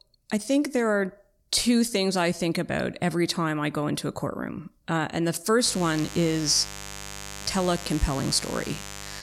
I think there are two things I think about every time I go into a courtroom. Uh, and the first one is tell a compelling story.